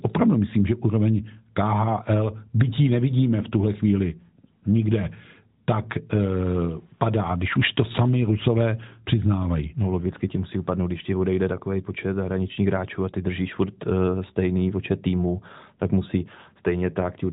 opravdu myslím, že úroveň KHL bytí nevidíme v tuhle chvíli nikde tak e, padá, když už to sami Rusové přiznávají. No logicky ti musí upadnout, když ti odejde takový počet zahraničních hráčů a ty držíš furt e, stejný počet týmů, tak musí stejně tak ti